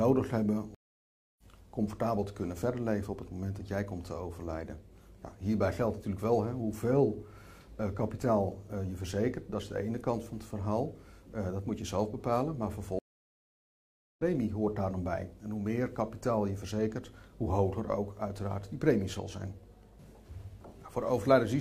nodig hebben comfortabel te kunnen verder leven op het moment dat jij komt te overlijden. Nou, hierbij geldt natuurlijk wel hè, hoeveel eh, kapitaal eh, je verzekert. Dat is de ene kant van het verhaal. Eh, dat moet je zelf bepalen. Maar vervolgens premie hoort daar dan bij? En hoe meer kapitaal je verzekert, hoe hoger ook uiteraard die premie zal zijn. Nou, voor